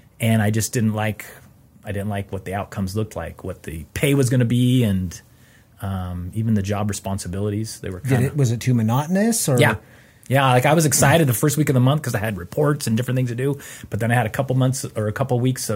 and I just didn't like I didn't like what the outcomes looked like, what the pay was going to be, and um, even the job responsibilities. They were kinda, was it too monotonous or yeah. Yeah, like I was excited the first week of the month because I had reports and different things to do, but then I had a couple months or a couple weeks